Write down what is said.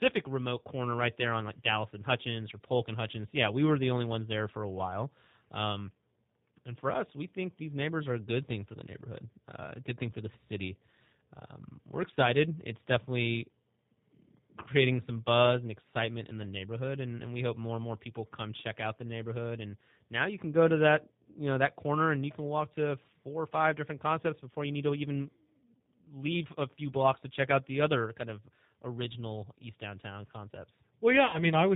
remote corner, right there on like Dallas and Hutchins or Polk and Hutchins, yeah, we were the only ones there for a while. Um, and for us, we think these neighbors are a good thing for the neighborhood, uh, a good thing for the city. Um, we're excited. It's definitely creating some buzz and excitement in the neighborhood. And, and we hope more and more people come check out the neighborhood. And now you can go to that you know that corner and you can walk to four or five different concepts before you need to even leave a few blocks to check out the other kind of original east downtown concepts well yeah mean i was